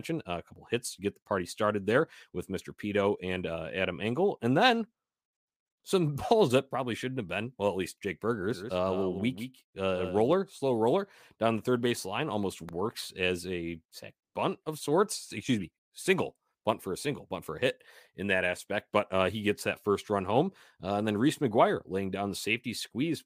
mentioned, a couple hits to get the party started there with Mr. Pito and uh, Adam Engel. And then some balls that probably shouldn't have been, well, at least Jake Burger's, uh, a little weak uh, roller, slow roller down the third base line almost works as a sack bunt of sorts. Excuse me, single bunt for a single, bunt for a hit in that aspect. But uh, he gets that first run home. Uh, and then Reese McGuire laying down the safety squeeze.